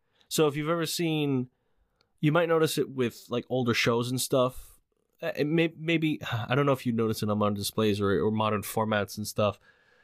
So if you've ever seen, you might notice it with like older shows and stuff. Uh, may- maybe I don't know if you notice it on modern displays or, or modern formats and stuff,